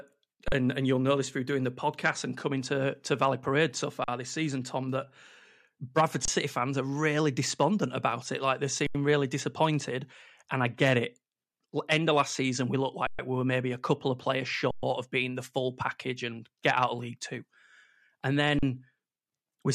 and and you'll know this through doing the podcast and coming to to Valley Parade so far this season, Tom. That Bradford City fans are really despondent about it. Like they seem really disappointed, and I get it. End of last season, we looked like we were maybe a couple of players short of being the full package and get out of League Two. And then we